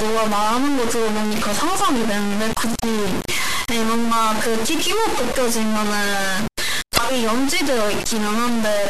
너가 말하는 거 들어보니까 상상이 되는데, 그치. 에 뭔가 그 튀김옷 벗겨지면은 닭이 염지되어 있기는 한데,